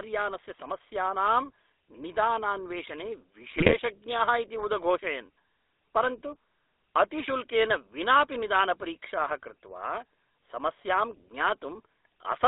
कार्यानस्य समस्यानां निदानान्वेषणे विशेषज्ञाः इति उदघोषयन् परन्तु अतिशुल्केन विनापि निदानपरीक्षाः कृत्वा समस्यां ज्ञातुम्